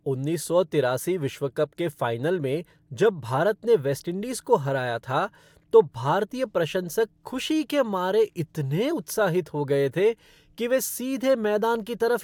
उन्नीस सौ तिरासी विश्व कप के फ़ाइनल में जब भारत ने वेस्टइंडीज़ को हराया था, तो भारतीय प्रशंसक खुशी के मारे इतने उत्साहित हो गए थे कि वे सीधे मैदान की तरफ